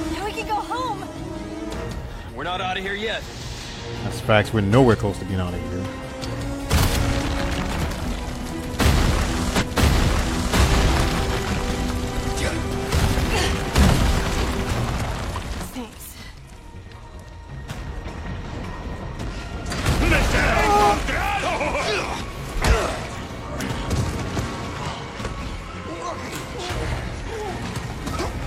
not out of here yet. That's facts. We're nowhere close to being out of here.